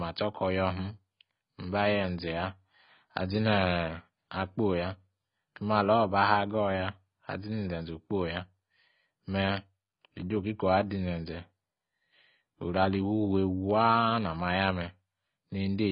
ma' chor ami acho, mina kor yor him. lMba yenze ya, a zinee' ak polya. Aki ma alo ba hagor ya, azini 'nzeze okposiya. Mé, oje akikor abadi'nzeze, oru ali fufe wa na ma nu me, onuna zini